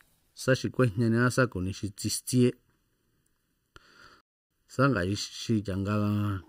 sa xi kúéjñaniá sá ku̱ni xi tsijtsíé, sá xi ya̱nga xi